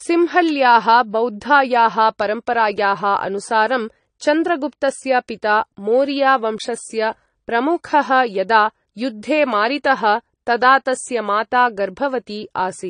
सिंहल्याः बौद्धायाः परम्परायाः अनुसारं, चन्द्रगुप्तस्य पिता, मोरिया वंशस्य प्रमुखः, यदा युद्धे मारितः तदा तस्य माता गर्भवती आसीत्।